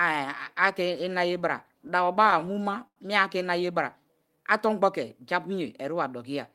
ake̱ i̱na ye̱ bara dabo̱ be̱ba muma me̱ ake̱ ina ye̱ bara. Atorungbo ke̱ japuge̱a eriba dokiya